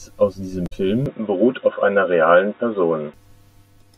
aus diesem Film beruht auf einer realen Person.